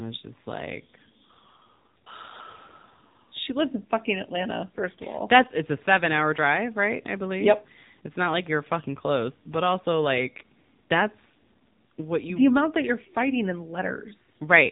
I was just like She lives in fucking Atlanta, first of all. That's it's a 7-hour drive, right? I believe. Yep. It's not like you're fucking close, but also like that's what you The amount that you're fighting in letters. Right.